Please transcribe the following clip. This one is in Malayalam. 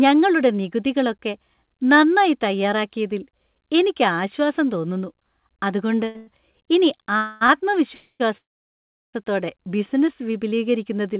ഞങ്ങളുടെ നികുതികൾ ഒക്കെ നന്നായി തയ്യാറാക്കിയതിൽ എനിക്ക് ആശ്വാസം തോന്നുന്നു, അതുകൊണ്ട് ഇനി ആത്മവിശ്വാസത്തോടെ ബിസിനസ്സ് വിപുലീകരിക്കുന്നതിൽ